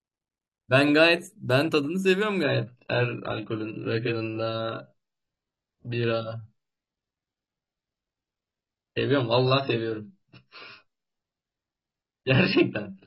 Ben gayet ben tadını seviyorum gayet. Her alkolün rakının da bira seviyorum. Vallahi seviyorum. Gerçekten.